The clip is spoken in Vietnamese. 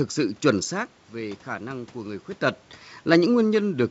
thực sự chuẩn xác về khả năng của người khuyết tật là những nguyên nhân được